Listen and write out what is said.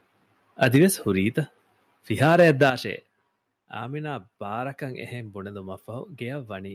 އަދިވެސް ހުރީތަ؟ ފިހާރައަށް ދާށޭ! އާމިނާ ބާރަކަށް އެހެން ބުނެލުމަށްފަހު ގެއަށް ވަނީ